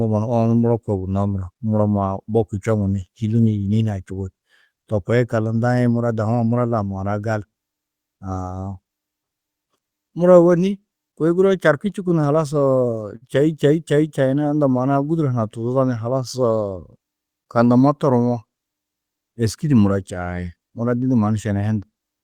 mannu owonu muro koo gunnoó muro, muro maa boki čoŋu ni čîdu ni yîni hunã čubi. To koo yikallu ndai-ĩ muro dahu-ã muro lau maana-ã gali. Aã. Muro ôwonni kôi guroo čarkî čûku ni halas, čaî, čaî, čaî unda maana-ã gûduro hunã tuzudo niĩ halas kandama toruwo, êski di muro čai. Muro didi mannu šene hunu.